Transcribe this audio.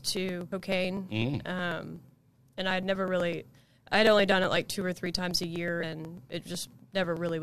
to cocaine, mm. um, and I had never really, I had only done it like two or three times a year, and it just never really